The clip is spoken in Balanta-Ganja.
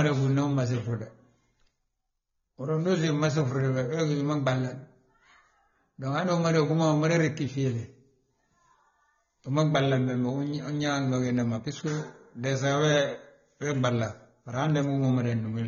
gúudna umasi frude; Uhúri yaa ndu usiim fmasi frude, we gí wi ma ɓal nan. Dong hande hú ma umada regtifiyele, wu ma ɓalnan bembe, unyaa gol giinda ma bisgo, deesa we, ɓalna bari hande húma mada númi